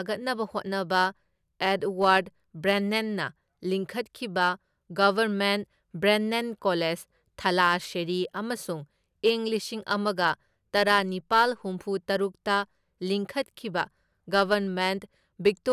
ꯐꯒꯠꯅꯕ ꯍꯣꯠꯅꯕ ꯑꯦꯗꯋꯥꯔꯗ ꯕ꯭ꯔꯦꯟꯅꯦꯟꯅ ꯂꯤꯡꯈꯠꯈꯤꯕ ꯒꯕꯔꯟꯃꯦꯟꯠ ꯕ꯭ꯔꯦꯟꯅꯦꯟ ꯀꯣꯂꯦꯖ, ꯊꯥꯂꯥꯁꯦꯔꯤ ꯑꯃꯁꯨꯡ ꯏꯪ ꯂꯤꯁꯤꯡ ꯑꯃꯒ ꯇꯔꯥꯅꯤꯄꯥꯜ ꯍꯨꯝꯐꯨꯇꯔꯨꯛꯇ ꯂꯤꯡꯈꯠꯈꯤꯕ ꯒꯕꯔ꯭ꯟꯃꯦꯟꯠ